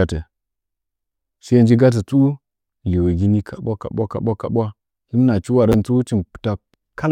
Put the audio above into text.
gatə, shiye aji gatə tsu lənogin kaɓwakaɓwa, him naha diwarən tsu hɨchin pɨta kala